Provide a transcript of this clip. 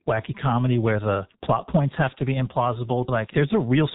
wacky comedy where the plot points have to be implausible. Like there's a real